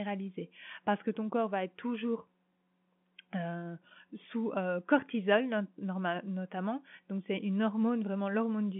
parce que ton corps va être toujours euh, sous euh, cortisol normal, notamment. Donc c'est une hormone, vraiment l'hormone du